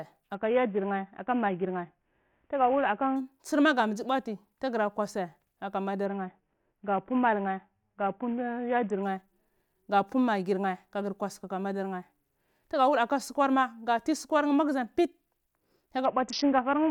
aka yayirhe aka yajrnhe dka maggir nheh tuguduwul aka ntsir ma ga mbiziya bwati tugur kwasai tagumadar nheh gup u mal neh ga pu magir nherga pu yajr nhheh kagar kwasa kaka madarne tugada wul kagar kwasa kaka mdarne tugada wul aka sukwat maga h suhwar magɗza kago bwats shn kafar nheh